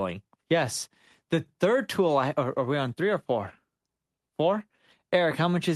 going. Yes, the third tool. I, are, are we on three or four? Four. Eric, how much is